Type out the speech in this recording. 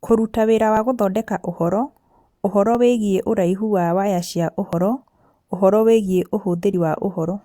Kũruta wĩra wa gũthondeka ũhoro, ũhoro wĩgiĩ ũraihu wa waya cia ũhoro , ũhoro wĩgiĩ ũhũthĩri wa ũhoro